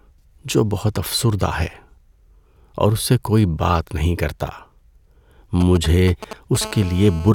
جو بہت افسردہ ہے اور اس سے کوئی بات نہیں کرتا۔ مجھے اس کے لیے برا